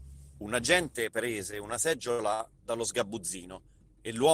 Un agente prese una seggiola dallo sgabuzzino e l’uomo